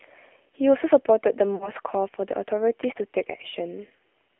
he also supported the mall's call for the authorities to take action